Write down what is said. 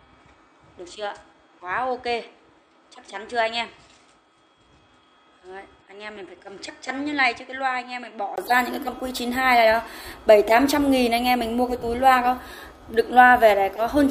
được chưa quá ok chắc chắn chưa anh em Đấy, anh em mình phải cầm chắc chắn như này chứ cái loa anh em mình bỏ ra những cái con Q92 này đó 7 800 nghìn anh em mình mua cái túi loa có đựng loa về này có hơn